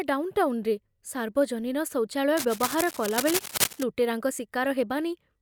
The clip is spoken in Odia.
ଡାଉନଟାଉନରେ, ସାର୍ବଜନୀନ ଶୌଚାଳୟ ବ୍ୟବହାର କଲାବେଳେ ଲୁଟେରାଙ୍କ ଶିକାର ହେବା ନେଇ